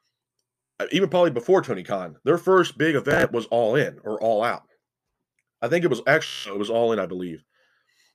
uh, even probably before Tony Khan, their first big event was All In or All Out. I think it was actually it was All In, I believe,